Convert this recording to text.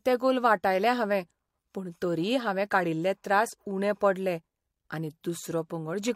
गोल वाटायले हांवें पूण तरीय हांवें काडील्ले त्रास उणे पडले आनी दुसरो पंगड